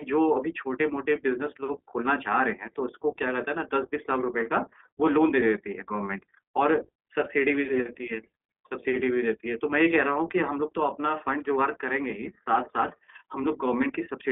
जो अभी छोटे मोटे बिजनेस लोग खोलना चाह रहे हैं तो उसको क्या रहता है ना दस बीस लाख रुपए का वो लोन दे देती है गवर्नमेंट और सब्सिडी भी दे देती है सब्सिडी भी देती है तो मैं ये कह रहा हूँ कि हम लोग तो अपना फंड जुगाड़ करेंगे ही साथ साथ हम लोग गवर्नमेंट की सब्सिडी